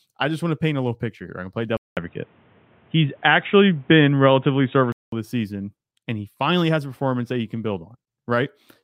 I just want to paint a little picture here. I'm going to play devil's advocate. He's actually been relatively serviceable this season and he finally has a performance that you can build on, right?